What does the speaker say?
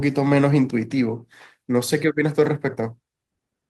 poquito menos intuitivo. No sé qué opinas tú al respecto.